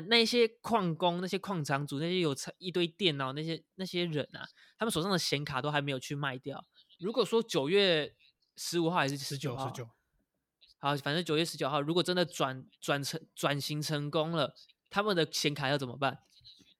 那些矿工、那些矿场主、那些有一堆电脑那些那些人啊，他们手上的显卡都还没有去卖掉。如果说九月十五号还是十九号，好，反正九月十九号，如果真的转转成转型成功了，他们的显卡要怎么办？